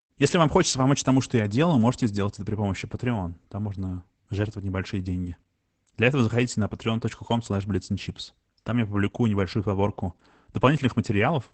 Если вам хочется помочь тому, что я делаю, можете сделать это при помощи Patreon. Там можно жертвовать небольшие деньги. Для этого заходите на patreon.com blitzandchips. Там я публикую небольшую подборку дополнительных материалов,